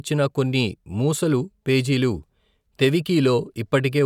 తెచ్చిన కొన్ని మూసలు పేజీలు తెవికీలో ఇప్పటికే